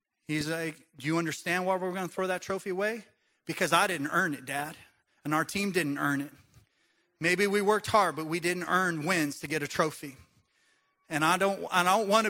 He's like, Do you understand why we're going to throw that trophy away? Because I didn't earn it, Dad, and our team didn't earn it. Maybe we worked hard, but we didn't earn wins to get a trophy. And I don't, I don't want to